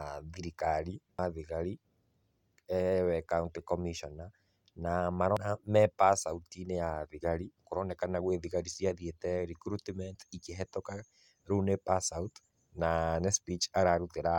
thirikari, wa thigari, e we county commissioner na maronekana me passout inĩ ya thigari, kũronekana gwĩ thigari ciathiĩte recruitment ikĩhĩtũka, rĩũ nĩ passout, na nĩ speech atarutĩra